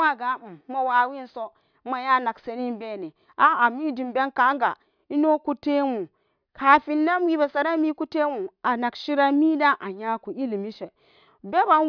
maga uhm mawawinso maya nagsenin bene aja mijimben kaga inokute wo kafinnan wibesarennen mi kutewo anag shiren mida ayaku ilimishe beban